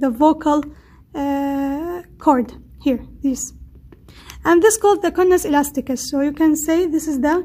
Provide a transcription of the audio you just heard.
the vocal uh, cord here this and this called the conus elasticus so you can say this is the